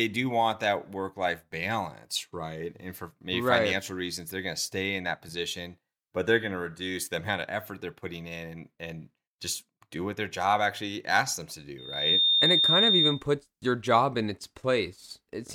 do want that work life balance, right? And for maybe right. financial reasons, they're going to stay in that position, but they're going to reduce the amount of effort they're putting in and, and just do what their job actually asks them to do, right? And it kind of even puts your job in its place. It